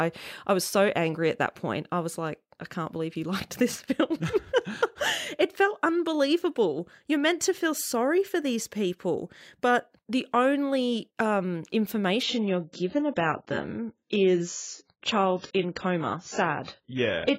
I, I was so angry at that point. I was like, I can't believe you liked this film. it felt unbelievable. You're meant to feel sorry for these people, but the only um, information you're given about them is child in coma, sad. Yeah. It